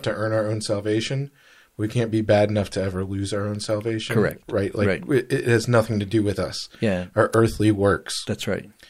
to earn our own salvation. We can't be bad enough to ever lose our own salvation. Correct. Right. Like right. It, has nothing to do with us. Yeah. Our earthly works. That's right.